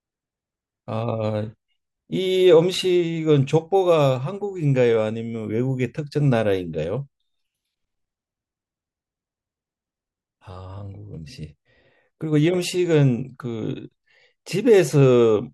아, 이 음식은 족보가 한국인가요? 아니면 외국의 특정 나라인가요? 아, 한국 음식. 그리고 이 음식은 그 집에서